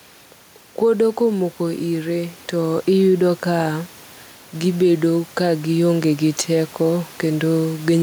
Okuodo komoko ire to iyudo ka gibedo ka gionge gi teko kendo